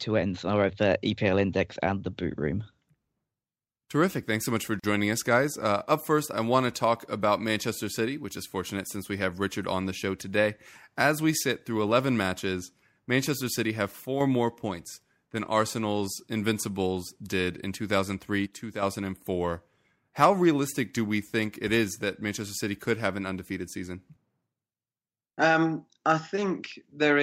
two N's. I write for EPL Index and The Boot Room. Terrific. Thanks so much for joining us, guys. Uh, up first, I want to talk about Manchester City, which is fortunate since we have Richard on the show today. As we sit through 11 matches, Manchester City have four more points than Arsenal's Invincibles did in 2003, 2004. How realistic do we think it is that Manchester City could have an undefeated season? Um, I think there